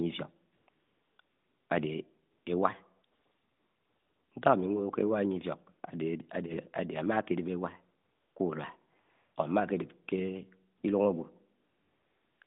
Ifiokāde ewa Ntak ámi n̄woho ke ewa ayie Ifiok ade, ämäkedel éwa kurvá or amakédep ke Ilúng Awọ